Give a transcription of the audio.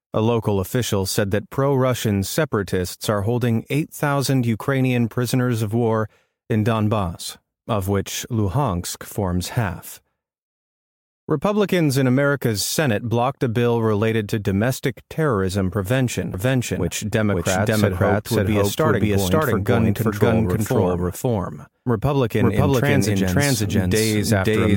A local official said that pro Russian separatists are holding 8,000 Ukrainian prisoners of war in Donbass, of which Luhansk forms half. Republicans in America's Senate blocked a bill related to domestic terrorism prevention, which Democrats had hoped would be a starting point for gun control reform. Republican intransigence, days after